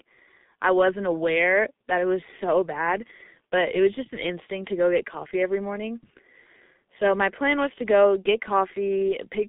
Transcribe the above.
I wasn't aware that it was so bad. But it was just an instinct to go get coffee every morning. So my plan was to go get coffee, pick